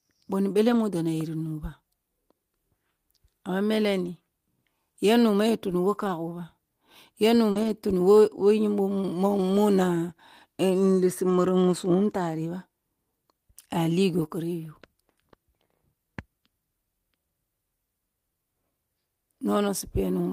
bih ni bele mud oni yoro nugh ba. Amma mele ni ya nugh ya tunno who kaggo ba, ya nugh ya tuno who nyinboh mu na in lissi mereng musuwun tarehh ba, aya li gyo kareh yogh nonoh su peni